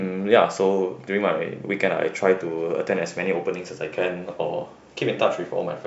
ya so during my weekend I try to attend as many openings as I can or keep in touch with all my